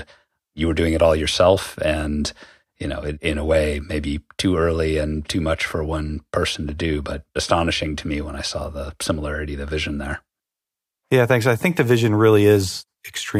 you were doing it all yourself. And you know, in a way, maybe too early and too much for one person to do, but astonishing to me when I saw the similarity, the vision there. Yeah, thanks. I think the vision really is extremely